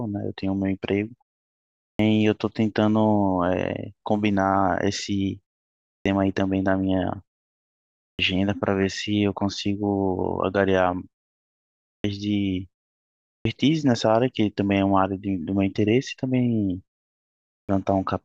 né? Eu tenho meu emprego, porém eu estou tentando eh, combinar esse tema aí também da minha agenda para ver se eu consigo agariar um mais de, expertise nessa área, que também é uma área de, do meu interesse, e também levantar um